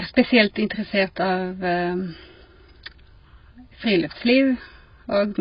er spesielt interessert av friluftsliv og